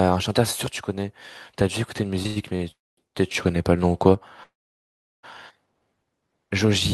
un chanteur, c'est sûr que tu connais. T'as dû écouter une musique, mais peut-être tu connais pas le nom ou quoi. Joji,